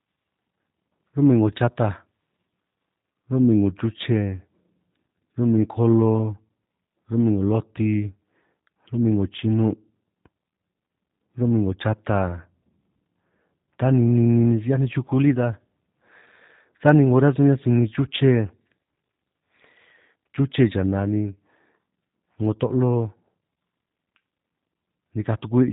ro'min 'ngo chataj, ro'min 'ngo chuche, ro'min kolo, ro'min 'ngo loti, ro'min 'ngo chinun', ro'min 'ngo chata, ta nininini si 'hiaj nej chuku lí ta, sani 'ngo rasun 'hiaj sinin chuche chuche chana ni 'ngo to'lo nikaj tukwi'